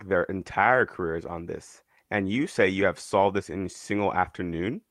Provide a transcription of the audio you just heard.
their entire careers on this, and you say you have solved this in a single afternoon?